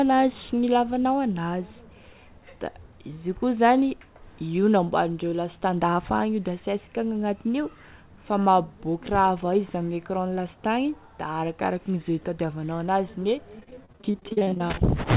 an'azy sy gny ilavanao an'azy, da izy io koa zany, io namboarindreo lasta andafy agny io da sy haisika e agnatiny io, fa mampiboaky raha avao izy ame écran lastagny da arakaraky ny ze tadiavinao an'azy e kitihanao.